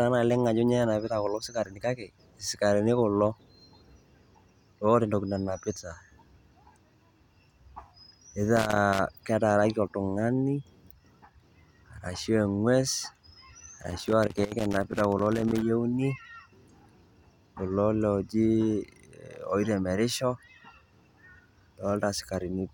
taa naleng'a ajo kainyoo enapita kulo sikarini kake isikarini kulo oota entoki nanapita. either ketaaraki oltung'ani arashu eng'ues arashua ilkeek enapita kulo lemeyieuni, kulo looji oitemerisho. adolita sikarini